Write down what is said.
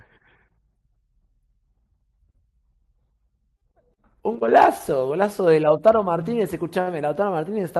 Un golazo, golazo de Lautaro Martínez. Escúchame, Lautaro Martínez está